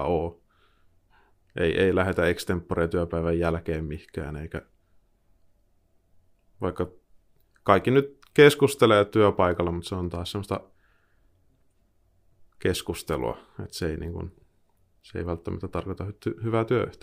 ole. Ei, ei lähetä extempore työpäivän jälkeen mihinkään, eikä vaikka kaikki nyt keskustelee työpaikalla, mutta se on taas semmoista keskustelua, että se ei, niin kuin, se ei välttämättä tarkoita hy- hyvää työyhteisöä.